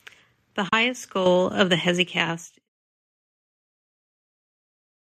The highest goal of the hesychast is the experiential knowledge of God.